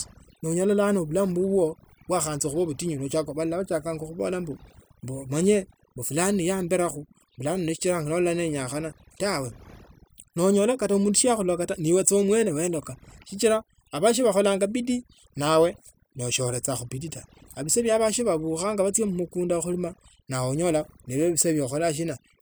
nonyola bulano bulamu bubwo bwakhaanza fulani yombenakho fulani sikila nyakholekho tawe. Nonyola kata mundu siyakhola ta. ni we saa mwene weloka sichila abashio bakholanga bidii nawe nasionechakho bidii tawe inse bya bandu babukha bachia mumukhano khulima nawe onyola nibe bisa bya